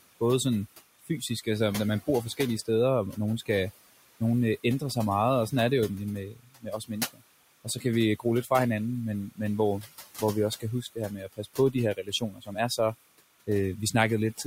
både sådan fysisk, altså da man bor forskellige steder, og nogen skal nogen øh, ændre ændrer sig meget, og sådan er det jo med, med, med os mennesker. Og så kan vi gro lidt fra hinanden, men, men hvor, hvor vi også skal huske det her med at passe på de her relationer, som er så... Øh, vi snakkede lidt